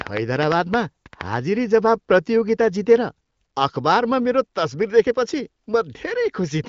हैदराबादमा हाजिरीजवाब प्रतियोगिता जितेर अखबारमा मेरो तस्विर देखेपछि म धेरै खुशी